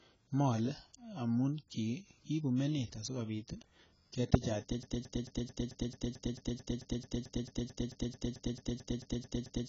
kokikimale amun kiibu meet sikobit ketechatech